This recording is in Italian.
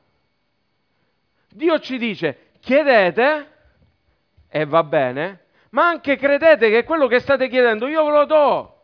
Dio ci dice chiedete e va bene, ma anche credete che quello che state chiedendo io ve lo do.